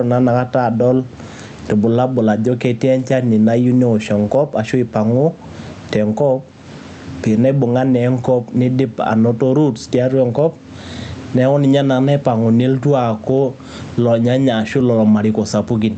naa inakata adol, ilbulabul ajo ketii enchani nayieu neosh enkop ashu aipang'u tenkop teneibung'a naa enkop neidip anoto roots tiatua enkop. Neaku ninye naa naipang'u nelotu aaku, ilonyanya ashu ilo mariko sapukin,